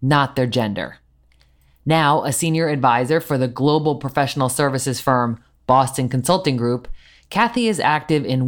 not their gender. Now, a senior advisor for the global professional services firm Boston Consulting Group, Kathy is active in